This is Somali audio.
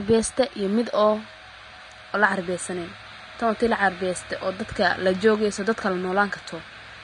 besde iyo mid oo lacar bessane. Tan ootay lacag besde oo dadka la joogayso dadka la noolaan karto.